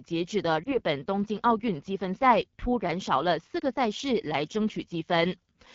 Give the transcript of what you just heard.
截止的本东京奥运积分赛突然少了四个赛事来争取积分。